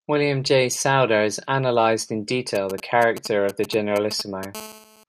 William J Sowder has analysed in detail the character of the Generalissimo.